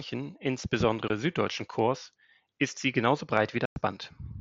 manchen, insbesondere süddeutschen, Corps ist sie genauso breit wie das Band.